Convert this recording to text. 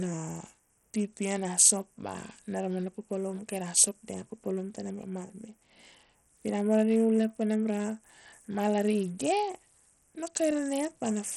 pipia na sop ba na ra mana papalum kai ra sop dia papalum ta nam ra mal me. Pi da mana ari ule pa nam ra mal ari ge, u na kairane iat ba na